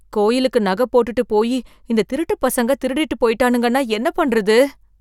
கோயிலுக்கு நக போட்டுட்டு போயி இந்த திருட்டு பசங்க திருடிட்டு போயிட்டானுங்கன்னா என்ன பண்றது?